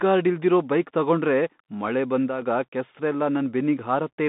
guard ಇಲ್ದಿರೋ bike ತಗೊಂಡ್ರೆ ಮಳೆ ಬಂದಾಗ ಕೆಸ್ರೆಲ್ಲ ನನ್ ಬೆನ್ನಿಗ್ ಹಾರತ್ತೇನೋ